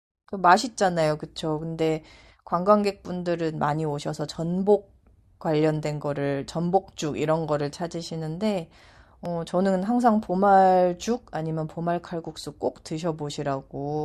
그 맛있잖아요. 그쵸? 근데 관광객분들은 많이 오셔서 전복 관련된 거를 전복죽 이런 거를 찾으시는데 어, 저는 항상 보말죽 아니면 보말 칼국수 꼭 드셔보시라고